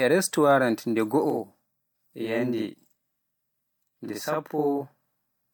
e restaurant nde goo e yanndere, e nde sappo